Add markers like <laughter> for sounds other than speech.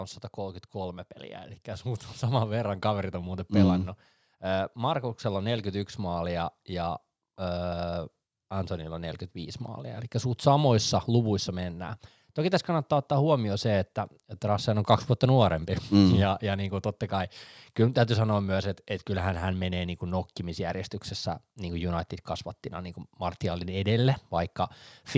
133 peliä, eli <laughs> saman verran kaverit on muuten mm. pelannut. Mm-hmm. Markuksella on 41 maalia ja äh, Antonilla on 45 maalia, eli suut samoissa luvuissa mennään. Toki tässä kannattaa ottaa huomioon se, että, että Rassan on kaksi vuotta nuorempi. Mm. Ja, ja niin kuin totta kai, kyllä täytyy sanoa myös, että, että kyllähän hän menee niin kuin nokkimisjärjestyksessä niin kuin United kasvattina niin kuin Martialin edelle, vaikka